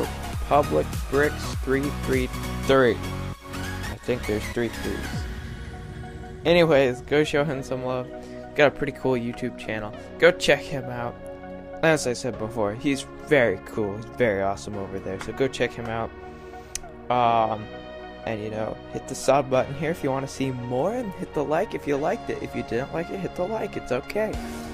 Republic Bricks 333. I think there's three threes. Anyways, go show him some love. Got a pretty cool YouTube channel. Go check him out. As I said before, he's very cool. He's very awesome over there. So go check him out. Um, and you know, hit the sub button here if you want to see more, and hit the like if you liked it. If you didn't like it, hit the like. It's okay.